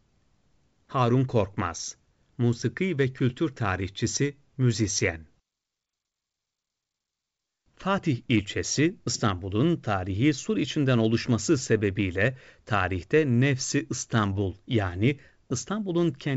Harun Korkmaz Musiki ve kültür tarihçisi, müzisyen Fatih ilçesi İstanbul'un tarihi sur içinden oluşması sebebiyle tarihte nefsi İstanbul yani İstanbul'un